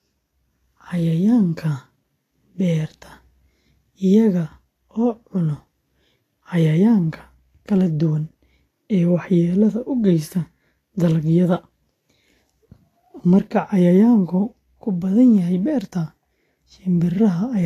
cayayaanka beerta iyaga oo cuno cayayaanka kala duwan ee waxyeellada u geysta dalagyada. Marka cayayaanku ku badan yahay beerta, shinbiraha